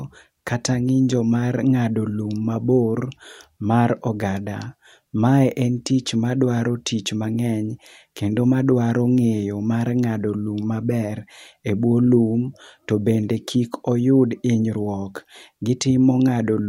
,kata nginjo mar ngado lum mabor mar ogada. Ma en tich madwaro tich mangeny kendo madwaro ngeyo mar ngado lum maber e buo lum kendo kik oyud hinyruok. Gitimo ngado